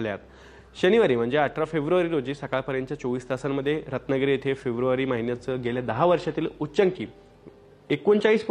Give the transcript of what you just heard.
झाल्यात शनिवारी म्हणजे अठरा फेब्रुवारी रोजी सकाळपर्यंतच्या चोवीस तासांमध्ये रत्नागिरी येथे फेब्रुवारी महिन्याचं गेल्या दहा वर्षातील उच्चांकी एकोणचाळीस